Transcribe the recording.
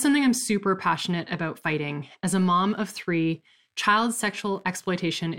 something I'm super passionate about fighting. As a mom of three, child sexual exploitation